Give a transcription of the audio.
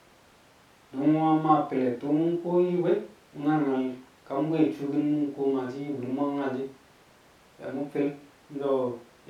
di̱ mu̱ mu̱ yang maa fi̱lẹ, tṵṵ mu̱ kuwo nyi bu e̱, mu̱ nyal nyal ka bwi̱ƴe̱ shuukin mu̱ kuwo maashi̱ nyi bu, mu̱ yang nyal shi̱ be̱e̱ mu̱ fi̱l mu̱ so̱